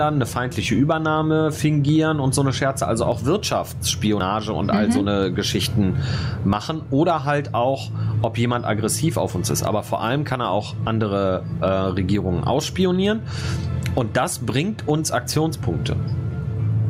eine feindliche Übernahme fingieren und so eine Scherze, also auch Wirtschaftsspionage und all mhm. so eine Geschichten machen oder halt auch, ob jemand aggressiv auf uns ist. Aber vor allem kann er auch andere äh, Regierungen ausspionieren und das bringt uns Aktionspunkte.